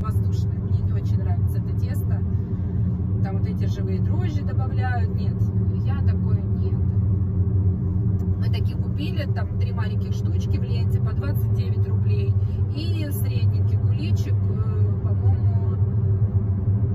стоит там три маленьких штучки в ленте по 29 рублей. И средненький куличик, э, по-моему,